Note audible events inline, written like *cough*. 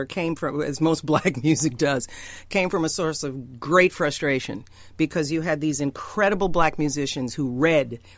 came from as most *laughs* black music does came from a source of great frustration because you had these incredible black musicians who read